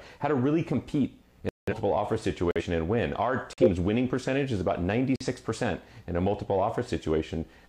How to really compete in multiple offer situation and win. Our team's winning percentage is about 96% in a multiple offer situation